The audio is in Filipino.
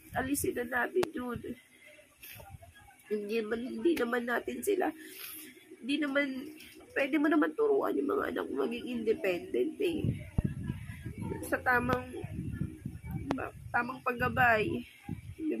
Alisin na namin dun. Hindi naman, hindi naman natin sila, hindi naman, pwede mo naman turuan yung mga anak maging independent eh. Sa tamang, tamang paggabay.